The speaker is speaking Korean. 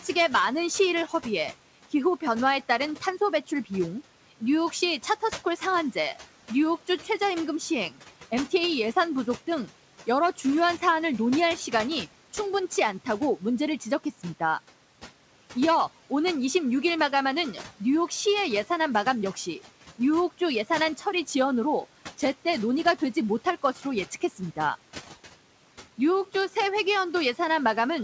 많은 시일을 허비해 기후 변화에 따른 탄소 배출 비용, 뉴욕시 차터스쿨 상한제, 뉴욕주 최저임금 시행, MTA 예산 부족 등 여러 중요한 사안을 논의할 시간이 충분치 않다고 문제를 지적했습니다. 이어 오는 26일 마감하는 뉴욕시의 예산안 마감 역시 뉴욕주 예산안 처리 지연으로 제때 논의가 되지 못할 것으로 예측했습니다. 뉴욕주 새 회계연도 예산안 마감은